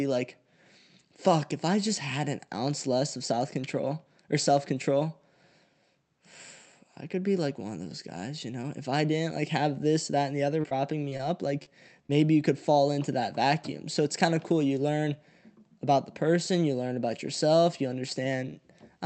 like, fuck, if I just had an ounce less of self control or self control, I could be like one of those guys, you know? If I didn't like have this, that, and the other propping me up, like maybe you could fall into that vacuum. So it's kind of cool. You learn about the person, you learn about yourself, you understand I